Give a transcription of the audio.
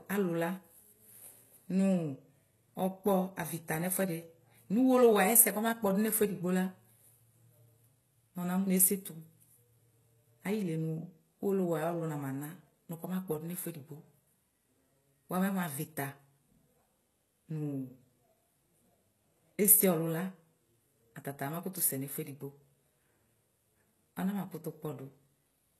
kalʋla nʋ ɔkpɔ avita nʋ ɛfʋɛdi nʋ ʋwolowʋ ayɛsɩ kɔmakpɔdʋ nʋ ɛfʋedigbo la nɔ namʋnʋ esetʋ ayienʋ ʋwolowʋ ayu ɔlʋ namana nʋ kɔma kpɔdʋ nʋ ɛfʋɛdigbo bʋa mɛmʋ avita nʋ esiɔlʋ la atata amakʋtʋ sɛnʋ ɛfʋedigbo anakʋtʋ kpɔdʋ